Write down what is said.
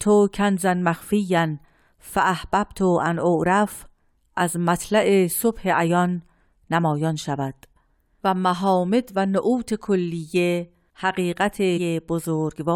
کنزن مخفیا فاحببت ان اعرف از مطلع صبح عیان نمایان شود و محامد و نعوت کلیه حقیقت بزرگواری